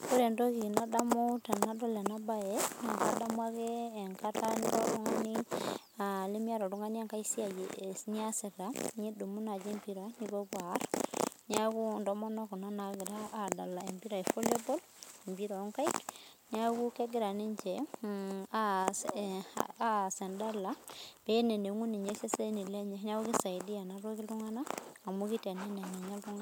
Wore entoki nadamu tenadol ena baye, naa kadamu ake enkata nilo oltungani nimiata oltungani ai siai niasita, nidumu naaji empira nipopuo aarr. Neeku intomonok kuna naagira aadala empira e volleyball empira oonkaik. Neeku kekira ninche aas endala, pee enenengu ninye iseseni lenye. Neeku kisaidia enatoki iltunganak, amu kiteneneng ninye iltunganak